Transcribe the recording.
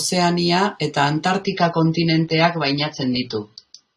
Ozeania eta Antartika kontinenteak bainatzen ditu.